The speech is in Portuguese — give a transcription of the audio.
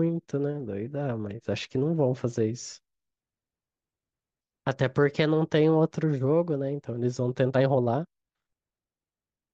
muito, né? Daí dá, mas acho que não vão fazer isso. Até porque não tem um outro jogo, né? Então eles vão tentar enrolar,